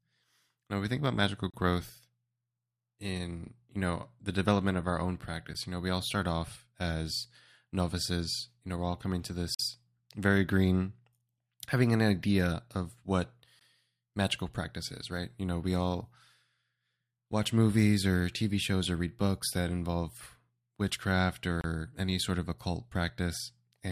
Now, when we think about magical growth in, you know, the development of our own practice, you know, we all start off as novices, you know, we're all coming to this very green, having an idea of what magical practice is, right? You know, we all watch movies or TV shows or read books that involve witchcraft or any sort of occult practice.